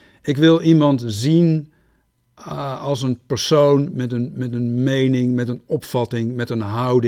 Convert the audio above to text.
Ik wil iemand zien eh, als een persoon met een, met een mening, met een opvatting, met een houding,